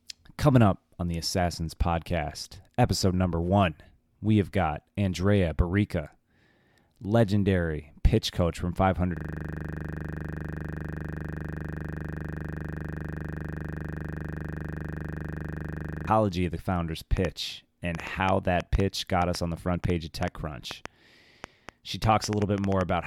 Coming up on the Assassins Podcast, episode number one, we have got Andrea Barrica, legendary pitch coach from 500 psychology of the founder's pitch and how that pitch got us on the front page of TechCrunch. She talks a little bit more about